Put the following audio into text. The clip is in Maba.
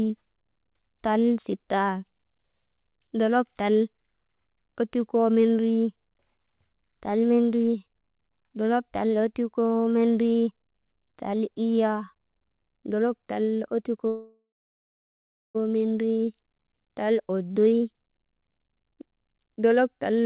tal sittal, dolok tal ottukoo mendrii tal iyyaa, dolok tal ottukoo mendrii tal oddoy, dolok tal